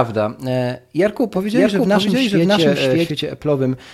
prawda. Y, Jarku, powiedzieli, że w naszym świecie, y, w świecie Apple'owym